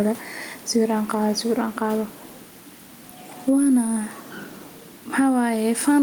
sawir qado wana